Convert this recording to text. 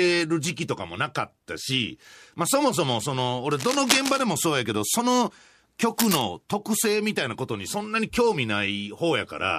てる時期とかもなかったし、まあそもそも、その、俺どの現場でもそうやけど、その曲の特性みたいなことにそんなに興味ない方やから、